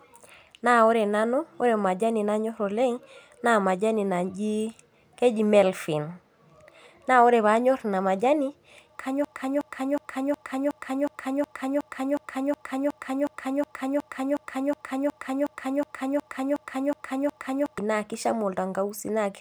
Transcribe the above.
naa ore majani nanyorr naa majani naji, keji Melvins naa ore pee anyorr ina majani kanyorr naa kishamu oltangawizi naa